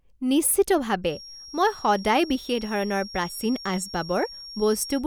নিশ্চিতভাৱে! মই সদায় বিশেষ ধৰণৰ প্ৰাচীন আচবাবৰ বস্তুবোৰ